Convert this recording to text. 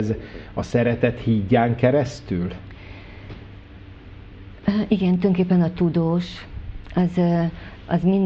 a szeretet hídján keresztül? Igen, tulajdonképpen a tudós az, az